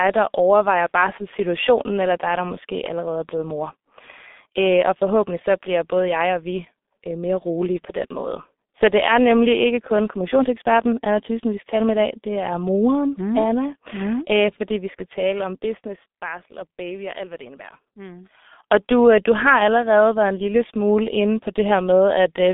dig, der overvejer barselssituationen, eller dig, der måske allerede er blevet mor. Øh, og forhåbentlig så bliver både jeg og vi øh, mere rolige på den måde. Så det er nemlig ikke kun kommunikationseksperten Anna Thyssen, vi skal tale med i dag. Det er moren, mm. Anna. Mm. Æh, øh, fordi vi skal tale om business, barsel og baby og alt, hvad det indebærer. Mm. Og du, øh, du har allerede været en lille smule inde på det her med, at uh,